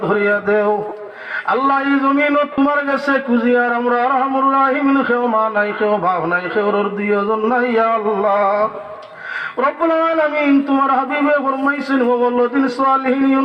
হইয়া দেও আল্লাহ এই জমিনও তোমার কাছে খুঁজিয়ার আমরা আরহামুল্লাহিমিন খেও মা নাই খেও ভাব নাই খেওর দুইজন নাই আল্লাহ রব্বুল আলামিন তোমার হাবিবে ফরমাইছেন ওয়াল্লাযী সালিহিন